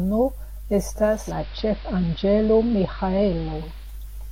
estas la ĉefanĝelo Miĥaelo.